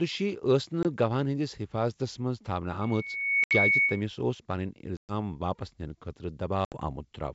دودوشی ٲس نہٕ گَواہَن ہنٛدِس حِفاظتس منٛز تھونہٕ آمٕژ تِکیازِ تٔمِس اوس پنٕنۍ الزام واپس نِنہٕ خٲطرٕ دباؤ آمُت تراونہٕ۔